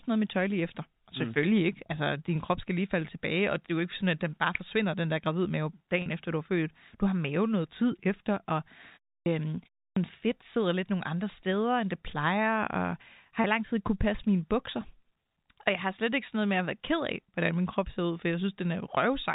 noget med tøj lige efter. Mm. Selvfølgelig mm. ikke. Altså, din krop skal lige falde tilbage, og det er jo ikke sådan, at den bare forsvinder, den der gravid mave, dagen efter du er født. Du har mave noget tid efter, og øh, sådan fedt sidder lidt nogle andre steder, end det plejer, og har i lang tid kunne passe mine bukser. Og jeg har slet ikke sådan noget med at være ked af, hvordan min krop ser ud, for jeg synes, den er røvsej,